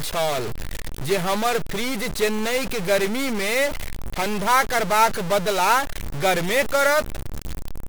छल जे हमर फ्रिज चेन्नईक गर्मीमे ठंडा करबाक बदला गरमे करत ।